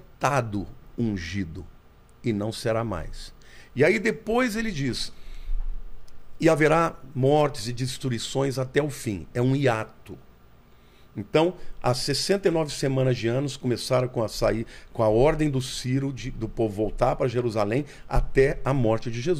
cortado, ungido, e não será mais. E aí depois ele diz: e haverá mortes e destruições até o fim. É um hiato. Então, as 69 semanas de anos começaram com a sair, com a ordem do Ciro de, do povo voltar para Jerusalém até a morte de